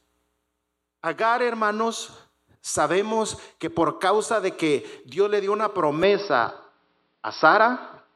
Agar, hermanos, sabemos que por causa de que Dios le dio una promesa a Sara,